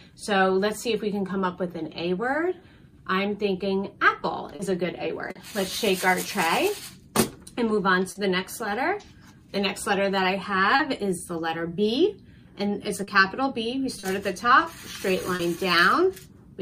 So let's see if we can come up with an A word. I'm thinking apple is a good A word. Let's shake our tray and move on to the next letter. The next letter that I have is the letter B, and it's a capital B. We start at the top, straight line down,